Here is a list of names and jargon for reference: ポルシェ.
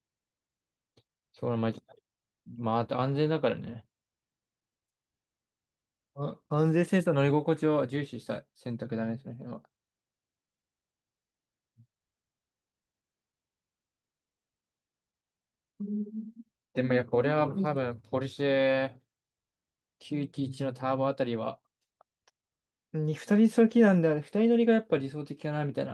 そう、まあ、まあ、あと安全だからね。あ安全性と乗り心地を重視した選択だね、その辺は。でもやっぱ俺は多分、ポルシェ911のターボあたりは、に二人好きなんだよね。二人乗りがやっぱ理想的かな、みたい